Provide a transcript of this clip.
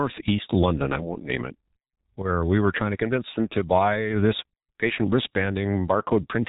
northeast London, I won't name it, where we were trying to convince them to buy this patient wristbanding barcode printing